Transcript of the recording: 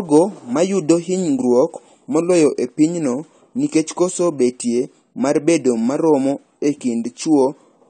Jogo ma yudo hinyruok moloyo e pinyno nikech koso betie mar bedo maromo e kind chwo